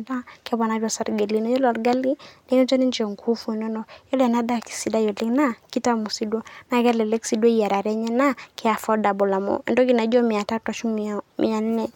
meeta keponari osarge lino ore ninye olgali ekincho ninye inkufu inono, ore ena daa na kisidai oleng na kitamu si duo na kelelek eyiarata enye na kiaffordable amu entoki naijio mia tatu ashu mia nne